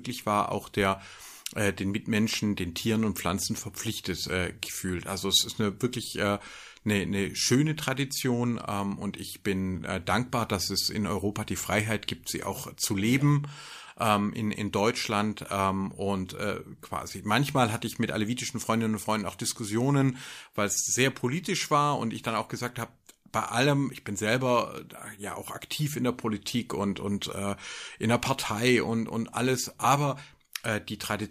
möglich war, auch der äh, den Mitmenschen, den Tieren und Pflanzen verpflichtet äh, gefühlt. Also es ist eine wirklich äh, eine, eine schöne Tradition ähm, und ich bin äh, dankbar, dass es in Europa die Freiheit gibt, sie auch zu leben. Ja ähm, in, in Deutschland ähm, und äh, quasi manchmal hatte ich mit alevitischen Freundinnen und Freunden auch Diskussionen, weil es sehr politisch war und ich dann auch gesagt habe, bei allem, ich bin selber äh, ja auch aktiv in der Politik und und äh, in der Partei und und alles, aber äh, die